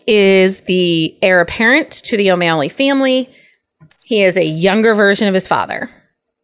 is the heir apparent to the O'Malley family. He is a younger version of his father.